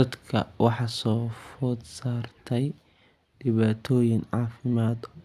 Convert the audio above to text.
Dadka waxaa soo food saartay dhibaatooyin caafimaad